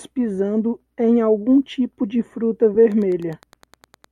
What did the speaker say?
pisando em algum tipo de fruta vermelha.